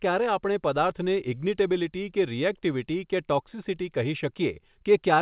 ક્યારે આપણે પદાર્થને ઇગ્નીટેબીલીટી કે રિએક્ટિવિટી કે ટોક્સિસિટી કહી શકીએ કે